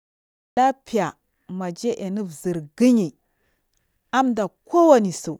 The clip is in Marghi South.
ɗalaɓfe yainu zirgiyi amda kwani su